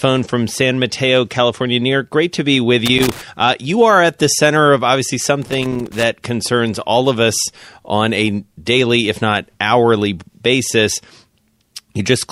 phone from San Mateo, California. Nir, great to be with you. Uh, you are at the center of obviously something that concerns all of us on a daily, if not hourly, basis you just